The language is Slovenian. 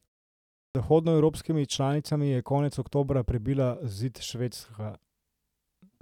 zahodnoevropskimi članicami je konec oktobra prebila zid Švedska.